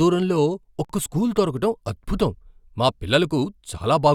దూరంలో ఒక స్కూల్ దొరకటం అద్భుతం. మా పిల్లలకు చాలా